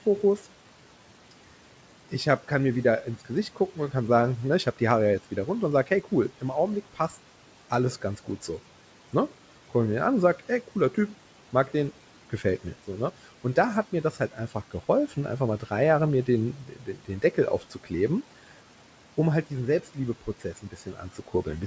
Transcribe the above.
Körperfokus. Ich hab, kann mir wieder ins Gesicht gucken und kann sagen, ne, ich habe die Haare jetzt wieder runter und sage, hey, cool, im Augenblick passt alles ganz gut so. Ne? Gucke mir an und sage, ey, cooler Typ, mag den, gefällt mir so, ne? Und da hat mir das halt einfach geholfen, einfach mal drei Jahre mir den, den, den Deckel aufzukleben, um halt diesen Selbstliebeprozess ein bisschen anzukurbeln, ein bisschen